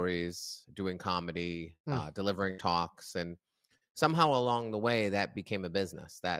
stories, doing comedy, mm. uh, delivering talks. And somehow along the way, that became a business that